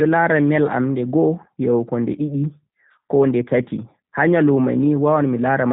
laara e-mail am nde go yahugo nde ɗiɗi